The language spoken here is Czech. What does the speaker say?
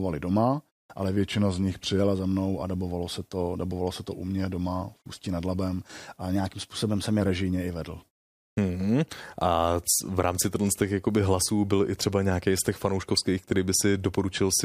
doma, ale většina z nich přijela za mnou a dabovalo se to, dabovalo se to u mě doma v Ústí nad Labem a nějakým způsobem jsem je režijně i vedl. Mm-hmm. A v rámci z těch jakoby hlasů byl i třeba nějaký z těch fanouškovských, který by si doporučil si